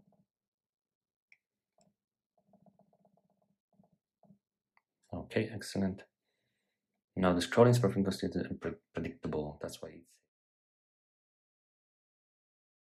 Okay, excellent. Now the scrolling is perfectly constituted and pre predictable. That's why it says.